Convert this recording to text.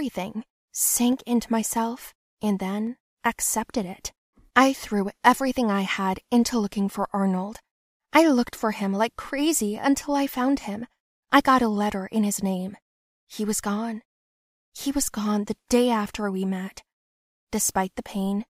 everything, sank into myself, and then accepted it. I threw everything I had into looking for Arnold. I looked for him like crazy until I found him. I got a letter in his name. He was gone. He was gone the day after we met. Despite the pain,